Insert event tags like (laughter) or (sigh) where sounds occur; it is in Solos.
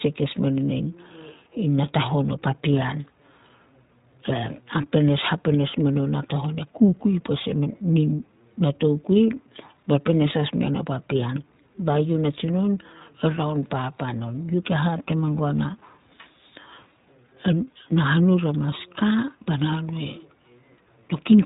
keis (unintelligible) natahon o papean. (unintelligible) Hapenes me nouh natahon e kukui pose (unintelligible) nin na tokui be penes as meno papean. bai youh natsinon e raon papan on. Youh ke hate mengua na, (hesitation) nahanu ra mas ka, bai nahanu e (unintelligible)